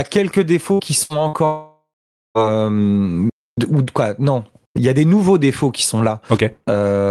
quelques défauts qui sont encore Euh, ou ou quoi Non, il y a des nouveaux défauts qui sont là euh,